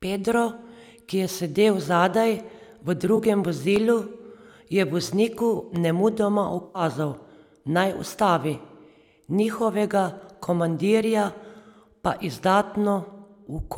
Pedro, ki je sedel zadaj, v drugem vozilu, je vozniku nemudoma ukazal, naj ustavi, njihovega komandirja pa izdatno